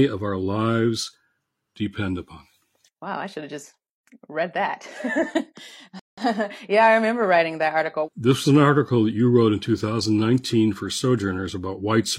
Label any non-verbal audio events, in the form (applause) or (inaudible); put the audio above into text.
of our lives depend upon it. Wow, I should have just read that. (laughs) yeah, I remember writing that article. This was an article that you wrote in 2019 for Sojourners about white